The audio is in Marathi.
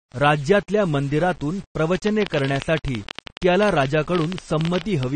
राज्यातल्या मंदिरातून प्रवचने करण्यासाठी त्याला राजाकडून संमती हवी